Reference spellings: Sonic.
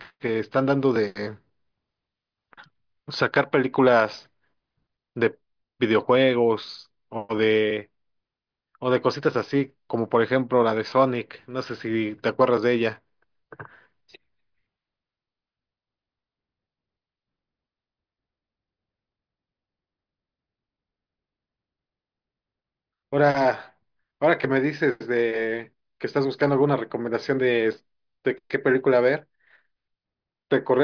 que están dando de sacar películas de videojuegos o de o de cositas así, como por ejemplo la de Sonic. No sé si te acuerdas de ella. Ahora, ahora que me dices de que estás buscando alguna recomendación de, es- de qué película ver, recordé